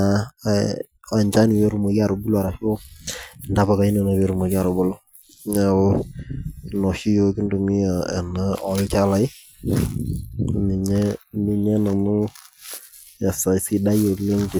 naa ore enchan netumoki atubulu ashu intapukani peetumoki atubulu neaku ina oshi yook kintumiya anaa olchalai ninye nanu esiai sidai oleng te